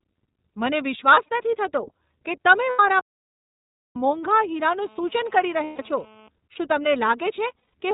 મને વિશ્વાસ નથી થતો કે તમે મારા મોંઘા હીરાનું સૂચન કરી રહ્યાં છો! શું તમને લાગે છે કે